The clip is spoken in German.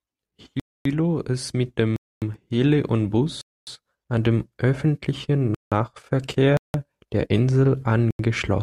Hilo ist mit dem "Hele-On-Bus" an den öffentlichen Nahverkehr der Insel angeschlossen.